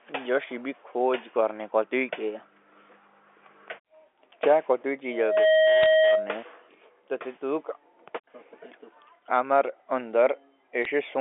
जोष आमे कोटुई क भी खोज करने तो ते तुके बारे मुझ आमुक आगे सकारात्मक पोधो सोचनो।